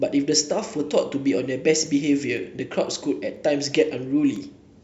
but if the staff were taught to be on their best behaviour the crowds could at times get unruly